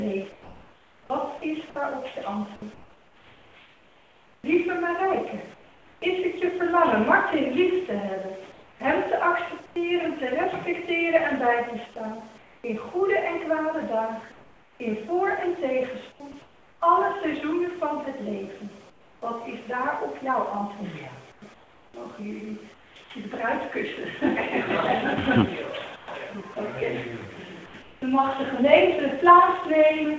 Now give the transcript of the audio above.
leven. Wat is daarop je antwoord? Lieve Marijke, is het je verlangen Martin lief te hebben, hem te accepteren, te respecteren en bij te staan, in goede en kwade dagen, in voor- en tegenspoed, alle seizoenen van het leven. Wat is daarop jouw antwoord? Mag jullie kussen. okay. Dan mag de gemeente plaatsnemen